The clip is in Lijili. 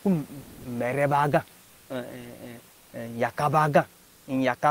kɔ nmɛrɛ ba